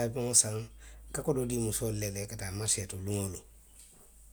ye boŋ saŋ, nka kodoo dii musoolu la le i ka taa marisee to luŋ woo luŋ.